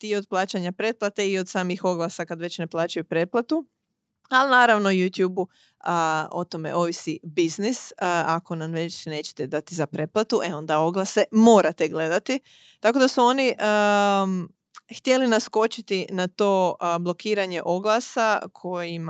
i od plaćanja pretplate i od samih oglasa kad već ne plaćaju pretplatu ali naravno YouTube-u a, o tome ovisi biznis. ako nam već nećete dati za preplatu e onda oglase morate gledati. Tako da su oni htjeli naskočiti na to blokiranje oglasa kojima,